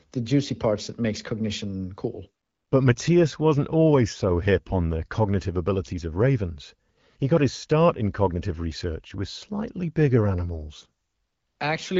the juicy parts that makes cognition cool. But Mathias wasn't always so hip on the cognitive abilities of ravens. He got his start in cognitive research with slightly bigger animals actually,